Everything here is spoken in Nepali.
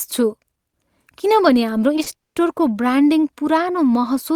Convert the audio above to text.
छु किनभने हाम्रो स्टोरको ब्रान्डिङ पुरानो महसुस